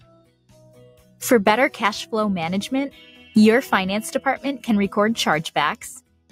For better cash flow management, your finance department can record chargebacks,